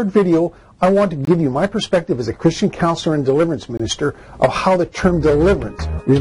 video, I want to give you my perspective as a Christian counselor and deliverance minister of how the term deliverance